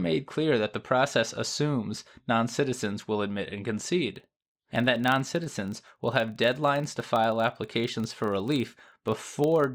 made clear that the process assumes non citizens will admit and concede, and that non citizens will have deadlines to file applications for relief before